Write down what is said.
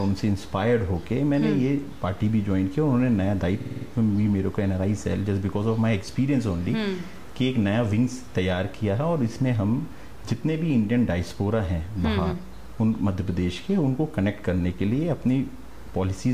उनसे इंस्पायर्ड होके मैंने हम्म। ये पार्टी भी ज्वाइन किया और उन्होंने नया दायित्व भी मेरे को एन सेल just because of my experience only कि एक नया विंग्स तैयार किया है और इसमें हम जितने भी इंडियन डाइस्पोरा हैं हम्म। बाहर उन मध्य प्रदेश के उनको कनेक्ट करने के लिए अपनी पॉलिसीज़